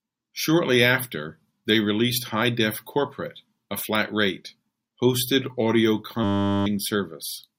Shortly after, they released HiDef Corporate, a flat-rate, hosted audio conferencing service.